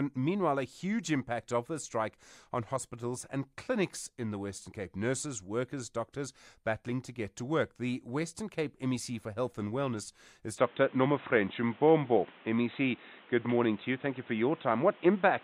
Meanwhile, a huge impact of the strike on hospitals and clinics in the Western Cape. Nurses, workers, doctors battling to get to work. The Western Cape MEC for Health and Wellness is Dr. Nomafrench Mbombo. MEC, good morning to you. Thank you for your time. What impact